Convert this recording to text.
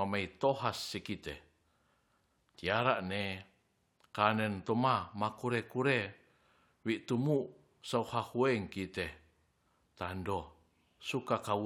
mamito has si kite tiara ne kanen toma makure kure wi tumu so hahueng kite tando sukaka